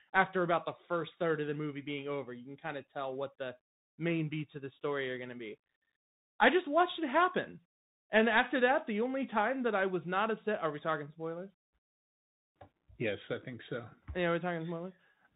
after about the first third of the movie being over. You can kind of tell what the main beats of the story are going to be. I just watched it happen. And after that, the only time that I was not upset. Are we talking spoilers? Yes, I think so. Yeah, we're talking spoiler.